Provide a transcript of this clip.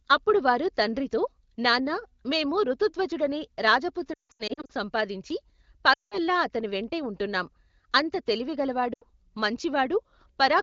అప్పుడు వారు తండ్రితో, నాన్నా మేము ఋతుధ్వజుడనే, రాజపుత్రుడి స్నేహం సంపాదించి పగలల్లా అతనివెంటే ఉంటున్నాం, అంత తెలివిగలవాడు మంచివాడు,